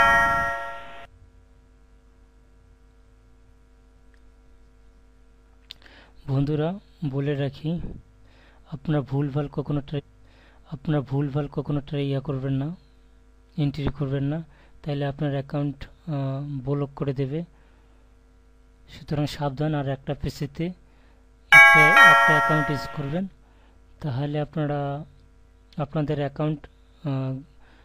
বন্ধুরা বলে রাখি আপনারা ভুলভাল ট্রাই ইয়া করবেন না এন্ট্রি করবেন না তাহলে আপনার অ্যাকাউন্ট ব্লক করে দেবে সুতরাং সাবধান আর একটা পেসিতে একটা অ্যাকাউন্ট ইউজ করবেন তাহলে আপনারা আপনাদের অ্যাকাউন্ট